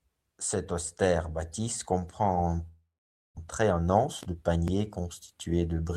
Cette austère bâtisse comprend un d'entrée en anse de panier constitué de